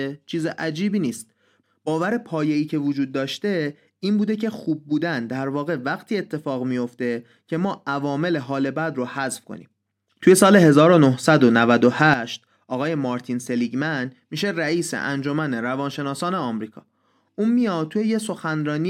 چیز عجیبی نیست باور پایه‌ای که وجود داشته این بوده که خوب بودن در واقع وقتی اتفاق میفته که ما عوامل حال بد رو حذف کنیم توی سال 1998 آقای مارتین سلیگمن میشه رئیس انجمن روانشناسان آمریکا اون میاد توی یه سخنرانی